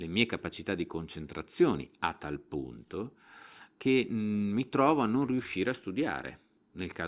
mie capacità di concentrazione a tal punto che mm, mi trovo a non riuscire a studiare, nel caso